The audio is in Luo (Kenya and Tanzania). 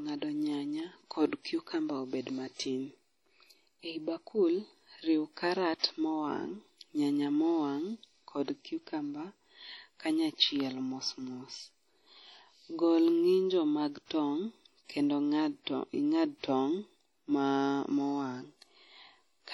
ng'ado nyanya kod cucumber obed matin. E bakul, riw karat mowang',nyanya mowang',kod cucumber kanyachiel mosmos. Gol ng'injo mag tong' kendo ing'ad tong' mowang'